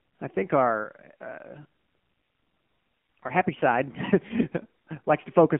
I think our uh, our happy side likes to focus